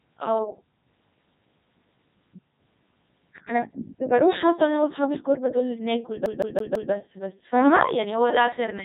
اه انا كنت بروح اصلا انا واصحابي الكوربه دول ناكل بس بس فاهمه يعني هو ده اخرنا